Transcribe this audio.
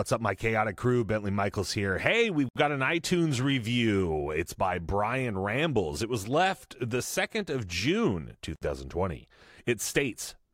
What's up, my chaotic crew? Bentley Michaels here. Hey, we've got an iTunes review. It's by Brian Rambles. It was left the 2nd of June, 2020. It states